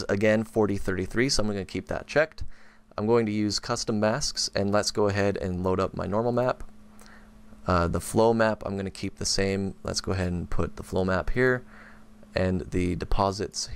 again 4033, so I'm going to keep that checked. I'm going to use custom masks, and let's go ahead and load up my normal map. Uh, the flow map I'm going to keep the same. Let's go ahead and put the flow map here and the deposits